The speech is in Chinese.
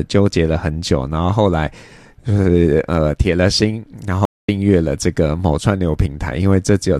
纠结了很久，然后后来就是呃铁了心，然后订阅了这个某串流平台，因为这只有